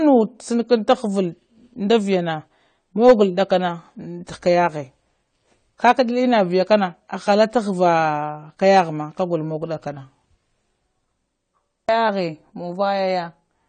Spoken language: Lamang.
nu sankun taha val nddaviyana muggul dagkana ta kamaha kakaɗal enna viya kana aha la tahavala kayahena kagullowo muggow ɗakkana kaphe muvayaha